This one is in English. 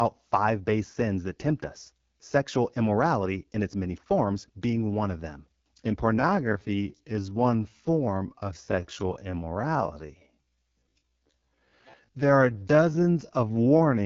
five base sins that tempt us, sexual immorality in its many forms being one of them, and pornography is one form of sexual immorality. There are dozens of warnings